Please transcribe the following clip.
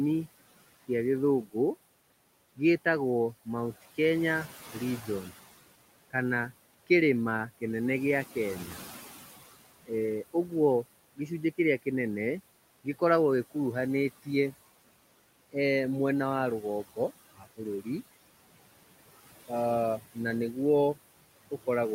gĩa gĩthũngũ, gĩtagwo Mount Kenya Region kana kĩrĩma kĩnene gĩa Kenya. Ũguo gĩcunjĩ kĩrĩa kĩnene gĩkoragwo gĩkuruhanĩtie mwena wa rũgongo wa bũrũri, na nĩgwo ũkoragwo